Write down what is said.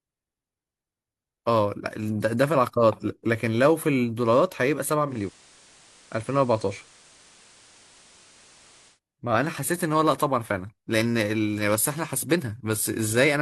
اه لا، ده ده في العقارات لكن لو في الدولارات هيبقى 7 مليون 2014 ما انا حسيت ان هو لا طبعا فعلا لان ال... بس احنا حاسبينها بس ازاي انا